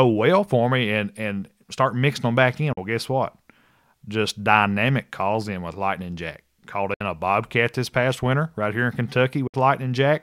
well for me, and and start mixing them back in. Well, guess what? just dynamic calls in with Lightning Jack. Called in a bobcat this past winter right here in Kentucky with Lightning Jack.